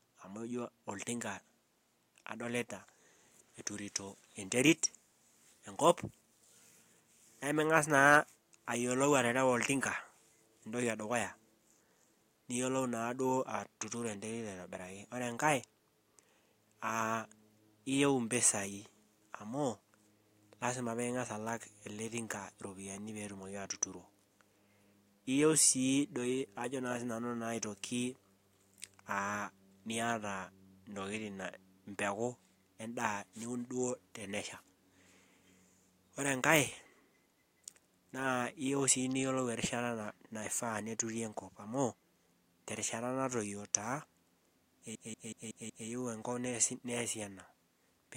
amu ijio oltinka adolita eturito enterit enkop neming'as naa ayiolou aterewa oltinka entoki edukuya niyiolou naaduo atuturo enterit aitobiraki ore enkae uh iyieu impisai amu lasima peing'as alak ele tinka iropiani petumoki atuturo iyieu sii doi ajo naa sinanu naa aitoki uh niata intokitin empeku endaa niun duo tenesha ore enkae naa iyieu sii niyiolou erishata na naifaa neturi enkop amu terishata natoyio taa eyieu enkop neesi ena